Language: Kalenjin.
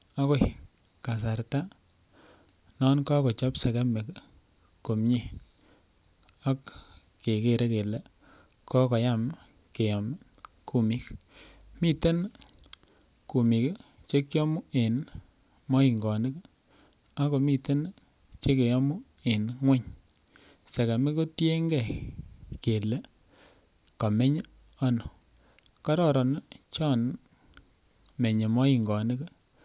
akoi kasarta non kakochop sekemik komie ak kekerer kele kokoyam keyom kumik miten kumik chekiamu en moingonik akomiten chekeamu eng ng'weny sekemik kotienkei kele kameny ano kororon chon menyei moingonik